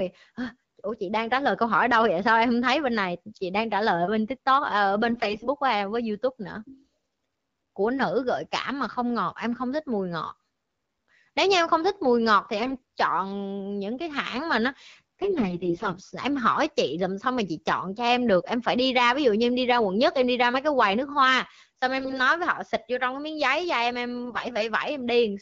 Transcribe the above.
bị ủa chị đang trả lời câu hỏi đâu vậy sao em không thấy bên này chị đang trả lời bên tiktok à, ở bên facebook của em với youtube nữa của nữ gợi cảm mà không ngọt em không thích mùi ngọt nếu như em không thích mùi ngọt thì em chọn những cái hãng mà nó cái này thì sao em hỏi chị làm sao mà chị chọn cho em được em phải đi ra ví dụ như em đi ra quận nhất em đi ra mấy cái quầy nước hoa xong em nói với họ xịt vô trong cái miếng giấy ra em em vẫy vẫy vẫy em đi một